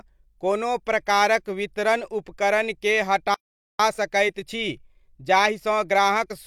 कोनो प्रकारक वितरण उपकरणके हटा सकैत छी जाहिसँ ग्राहक